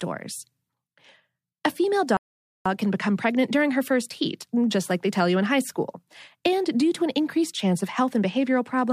outdoors. A female dog can become pregnant during her first heat, just like they tell you in high school. And due to an increased chance of health and behavioral problems,